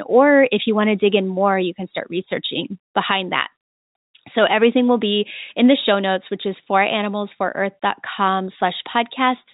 Or if you want to dig in more, you can start researching behind that. So everything will be in the show notes, which is foranimalsforearth.com slash podcast